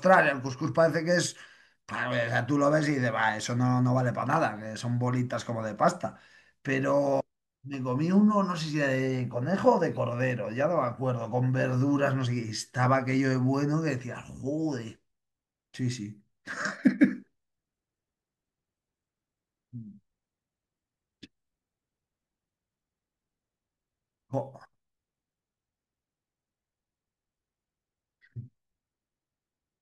ostras, el cuscús parece que es. pa, O sea, tú lo ves y dices, va, eso no, no vale para nada, que son bolitas como de pasta. Pero me comí uno, no sé si de conejo o de cordero, ya no me acuerdo, con verduras, no sé qué. y Estaba aquello de bueno que decía, joder. Sí, sí. Jo.